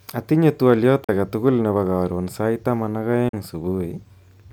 Atinye twoliot aketugul nebo karon sait taman ak aeng subui?